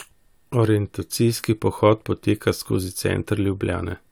Orientacijski pohod poteka skozi center Ljubljane.